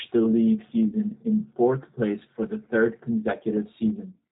the league season in fourth place for the third consecutive season.